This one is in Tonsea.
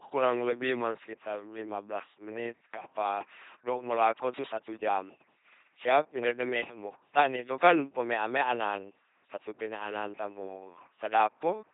kurang lebi ma skitar lima belas menit ka pa do mo lako tu satu jam. siap wine demek mu tan nitu kan pemea meanan satu pinaan nantamo sedap po,